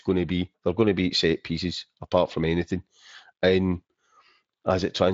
going to be? They're going to be set pieces, apart from anything, and as it